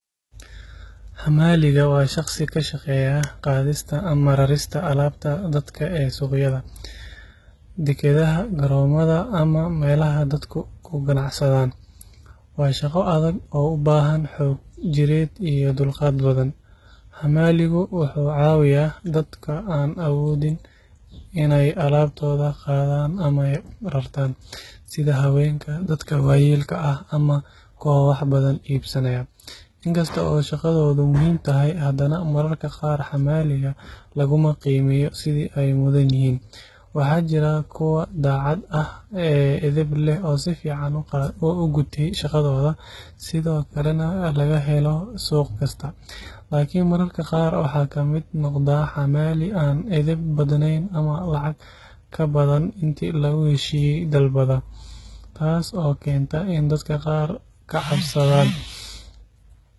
Xamaaliga waa shaqsi ka shaqeeya qaadista ama rarista alaabta dadka ee suuqyada, dekedaha, garoomada, ama meelaha dadku ku ganacsadaan. Waa shaqo adag oo u baahan xoog jireed iyo dulqaad badan. Xamaaligu wuxuu caawiyaa dadka aan awoodin inay alaabtooda qaadaan ama rartaan, sida haweenka, dadka waayeelka ah, ama kuwa wax badan iibsanaya. Inkasta oo shaqadoodu muhiim tahay, hadana mararka qaar xamaaliga laguma qiimeeyo sidii ay mudan yihiin. Waxaa jira kuwa daacad ah, edeb leh oo si fiican u gutay shaqadooda, sidoo kalena laga helo suuq kasta. Laakiin mararka qaar waxaa ka mid noqda xamaali aan edeb badnayn ama lacag ka badan intii lagu heshiiyay dalbada, taas oo keenta in dadka qaar ka